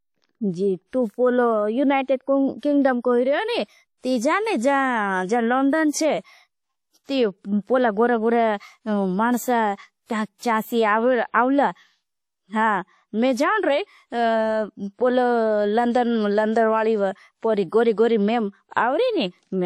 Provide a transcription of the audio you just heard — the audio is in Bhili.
तू पोलो युनाइटेट किंग्डम को है नी ती जाने जान जान लंडन छे। ती पोला गड़ा गड़ा मानसा चासी आवला हाँ। में जान रहे पोलो लंडन लंडर वालीव पड़ी गड़ी गड़ी में आवली नी। में